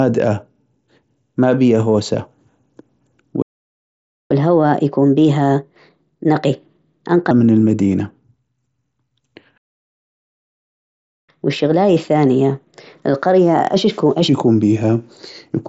هادئة مابيها هوسة ، والهوا يكون بيها نقي انقى من المدينة ، والشغلاي الثانية القرية اش اش يكون بيها ،